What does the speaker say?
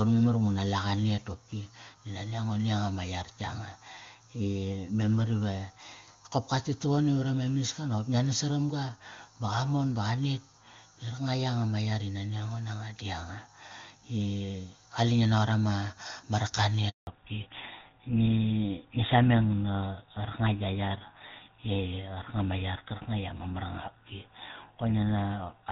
memar ngu na ta qa net kopki. Di nani ango ni yanga ma yar yanga. I memar ive, kop ka tet tavone veram amiska qop ngia nas sara ga, ba qa mon ba qa netk. Di qarkanga yanga ma yar i nani ango nanga di yanga. I pale ngia naqot ama, ma raka net opki. Ngi, ngi sameng na qarkanga gia yar. Yai, qarkanga ma yar karkanga i ama mar nga opki. Kale ngian,